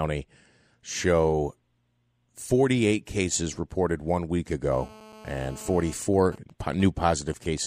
County show 48 cases reported one week ago and 44 po- new positive cases